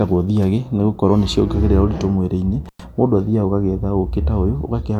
thiagĩ, nĩ gũkorwo nĩ ciongagĩrĩra ũrĩtũ mwĩrĩ-inĩ, mũndũ athiaga ũgagĩetha ũkĩ ta ũyũ, ũgakĩhaka